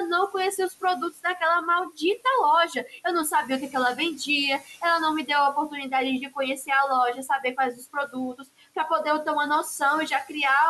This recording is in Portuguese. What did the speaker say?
não conhecia os produtos daquela maldita loja. Eu não sabia o que que ela vendia. Ela não me deu a oportunidade de conhecer a loja, saber quais os produtos, para poder eu ter uma noção e já criar